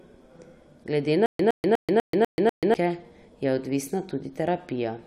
Glede na slike je odvisna tudi terapija.